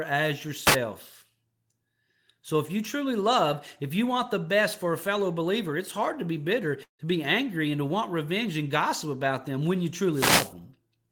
as yourself. So if you truly love, if you want the best for a fellow believer, it's hard to be bitter, to be angry, and to want revenge and gossip about them when you truly love them.